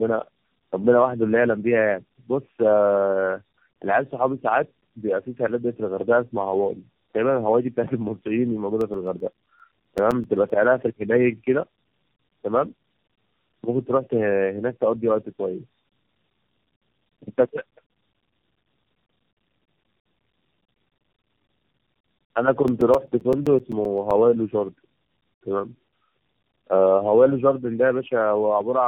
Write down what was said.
ربنا ربنا وحده اللي يعلم بيها يعني بص آه، العيال صحابي ساعات بيبقى في فنادق في الغردقه اسمها هواي تقريبا هواي دي بتاعت المصريين الموجوده في الغردقه تمام بتبقى سعرها في الحنين كده تمام ممكن تروح ت- هناك تقضي وقت كويس انت انا كنت رحت فندق اسمه هواي لوجارد تمام آه، هوالو جاردن ده يا باشا هو عبارة